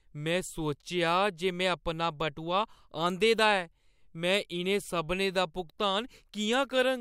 में सोचेआ जे में अपना बटुआ आंह्‌दे दा ऐ। में इʼनें सभनें दा भुगतान किʼयां करङ?